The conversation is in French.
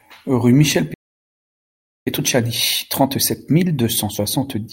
Rue Michel Petrucciani, trente-sept mille deux cent soixante-dix